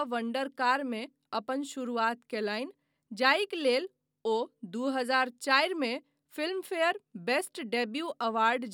wonder कारमे अपन शुरुआत कयलनि, जाहिक लेल ओ दू हजार चारिमे फिल्मफेयर बेस्ट डेब्यू अवार्ड